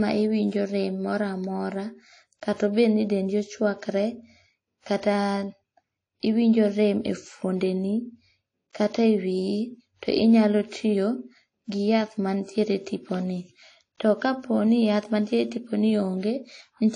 ma iwinj rem moro amora, kata obed ni dendi ochwakre, kata iwinjo rem e fuondeni kata e wii, to inyalo tiyo gi yath mantiere e tiponi. To ka po ni yath mantiere e tiponi ongé, to